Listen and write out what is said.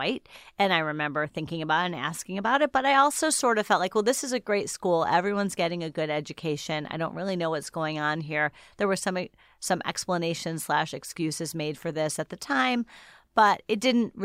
white. And I remember thinking about and asking about it. But I also sort of felt like, well, this is a great school. Everyone's getting a good education. I don't really know what's going on here. There were some some explanations slash excuses made for this at the time, but it didn't